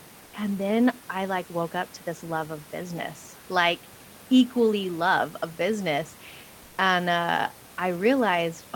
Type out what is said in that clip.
and then I like woke up to this love of business, like equally love of business. And uh, I realized,